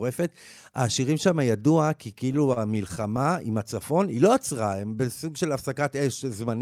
מטורפת. העשירים שם ידוע כי כאילו המלחמה עם הצפון, היא לא עצרה, הם בסוג של הפסקת אש זמנית.